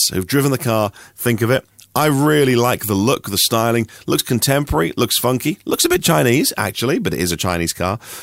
who've driven the car think of it. I really like the look, the styling. Looks contemporary, looks funky, looks a bit Chinese, actually, but it is a Chinese car.